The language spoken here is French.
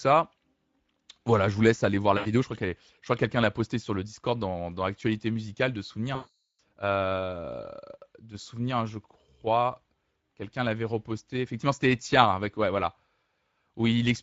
ça. Voilà, je vous laisse aller voir la vidéo. Je crois, qu'elle est... je crois que quelqu'un l'a posté sur le Discord dans, l'actualité Actualité musicale de souvenirs. de souvenirs, je crois. Quelqu'un l'avait reposté. Effectivement, c'était Etienne avec. Ouais, voilà. Où il